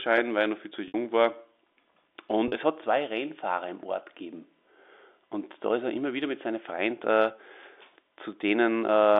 Führerschein, weil er noch viel zu jung war. Und es hat zwei Rennfahrer im Ort gegeben. Und da ist er immer wieder mit seinem Freund äh, zu denen äh,